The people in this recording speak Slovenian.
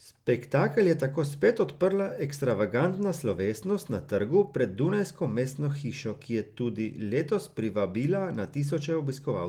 Spektakel je tako spet odprla ekstravagantna slovesnost na trgu pred dunajsko mestno hišo, ki je tudi letos privabila na tisoče obiskovalcev.